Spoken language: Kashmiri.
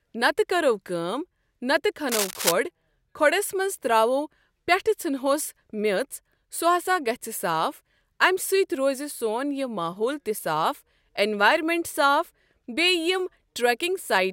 نتہٕ کرو کٲم نتہٕ کھنو کھۄڑ کھۄڑس منٛز تراوو ،پٮ۪ٹھٕ ژھِنہٕ ہوس میژ سُہ ہسا گژھِ صاف، امہِ سۭتۍ روزِ سون یہِ ماحول تہِ صاف اٮ۪نوارمنٹ صاف بیٚیہِ یِم ٹرٛیکنٛگ سایٹ